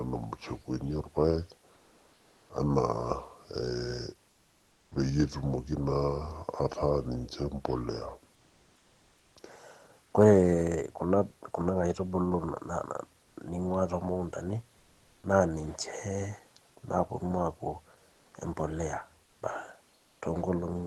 .Nena mashakuani oo ilpayeknpeyie etumoki naa, ataa niche embolea, ore Kuna aitubulu ningua naa niche naapuonu aaku embolea.